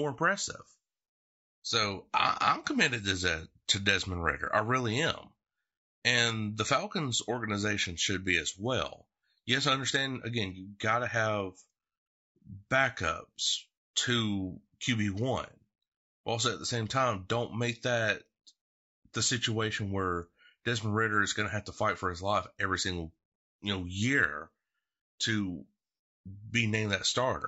impressive. So I, am committed to, to Desmond Ridder. I really am. And the Falcons organization should be as well. Yes, I understand. Again, you got to have backups to QB1. Also, at the same time, don't make that the situation where Desmond Ridder is going to have to fight for his life every single you know year to be named that starter.